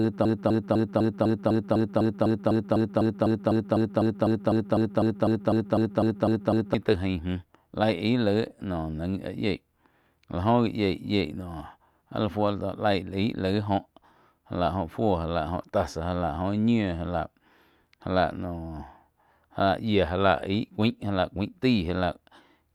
taig ain múh laig aíj laij noh áh yiei lá joh ji yiei-yiei áh la fuo la dóh laig lai óh já la óh fuo já lá óh tasa óh íh ñiu já lá, já lá noh já la yiá já láh aig cuáin já lá cuain taí já lá